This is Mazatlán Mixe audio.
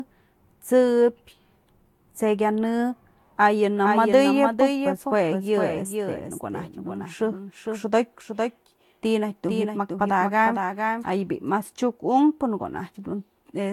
t'sëpyë, t'se'ey ka'anë a yë namëdëyëbë pues jue yë este në ko'o najtyë xëjk xodotyë ti'i najtyë dun j'ibë jak padakanbë, a yë bi'i mas chyuk unkpë në ko'o najk dun